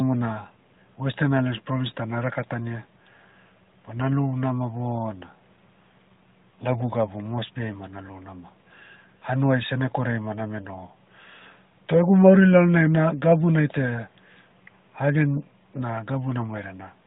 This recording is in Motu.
namona, western highlands province da narakatania, ma nalou nama bona, lagu gabu mosbi'ai ma na lou nama, hanuai senekori'ai ma name noho. Toh egu mauri lalnai na gabu naitaia, hagen, na gabu namo hereana.